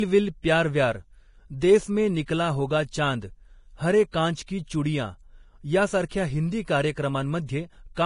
will Pyaar Vyaar, Des Mein Nikla Hoga Chand, Hare Kaanch Ki Chudiyan यासारख्या हिंदी कार्यक्रमांमध्ये